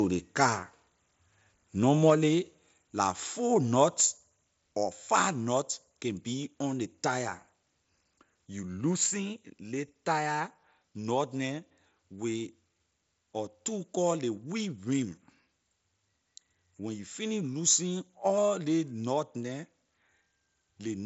to ley car normally la four knots or five knots can be on ley tyre you loosen ley tyre knot neh with a tool call ley whirlring when you finish loosening all ley knot neh ley